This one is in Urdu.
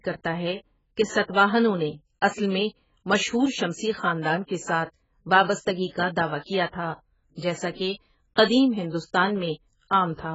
کرتا ہے کہ ساتواہنوں نے اصل میں مشہور شمسی خاندان کے ساتھ وابستگی کا دعویٰ کیا تھا، جیسا کہ قدیم ہندوستان میں عام تھا۔